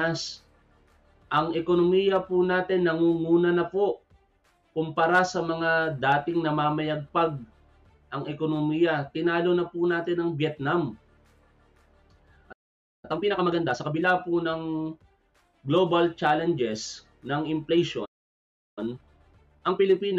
Ang ekonomiya po natin nangunguna na po kumpara sa mga dating namamayagpag ang ekonomiya, tinalo na po natin ang Vietnam. At ang pinakamaganda sa kabila po ng global challenges ng inflation, ang Pilipinas